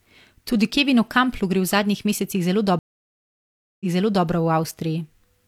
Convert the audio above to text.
Tudi Kevinu Kamplu gre v zadnjih mesecih zelo dobro v Avstriji.